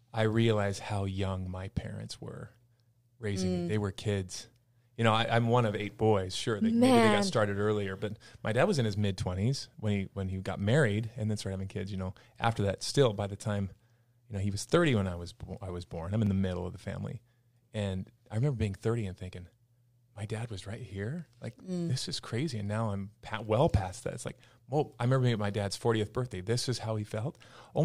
I realize how young my parents were raising mm. me. They were kids. You know, I, am one of eight boys. Sure, they, maybe they got started earlier, but my dad was in his mid 20s when he when he got married and then started having kids. You know, after that, still by the time, you know, he was 30 when I was bo- I was born. I'm in the middle of the family, and I remember being 30 and thinking, my dad was right here. Like mm. this is crazy, and now I'm pa- well past that. It's like well, I remember being at my dad's 40th birthday. This is how he felt. Oh